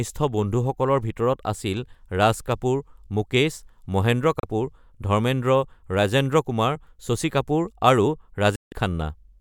ঘনিষ্ঠ বন্ধুসকলৰ ভিতৰত আছিল ৰাজ কাপুৰ, মুকেশ, মহেন্দ্ৰ কাপুৰ, ধৰ্মেন্দ্ৰ, ৰাজেন্দ্ৰ কুমাৰ, শশী কাপুৰ আৰু ৰাজেশ খান্না।